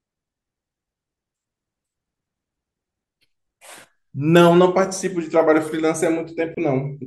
Não, não participo de trabalho freelance há muito tempo, não.